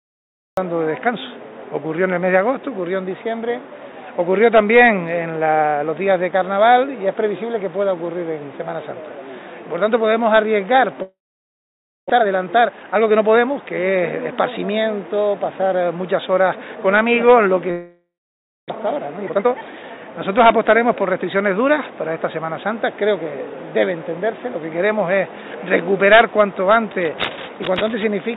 disfrutando de descanso. Ocurrió en el mes de agosto, ocurrió en diciembre Ocurrió también en los días de carnaval y es previsible que pueda ocurrir en Semana Santa. Por tanto, podemos arriesgar por adelantar algo que no podemos, que es esparcimiento, pasar muchas horas con amigos, lo que hasta ahora. Y por tanto, nosotros apostaremos por restricciones duras para esta Semana Santa, creo que debe entenderse, lo que queremos es recuperar cuanto antes, y cuanto antes significa